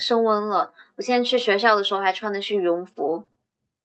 升温了。我现在去学校的时候还穿的是羽绒服，